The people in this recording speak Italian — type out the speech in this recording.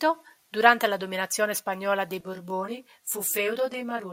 durante la dominazione spagnola dei Borboni fu feudo dei Marullo.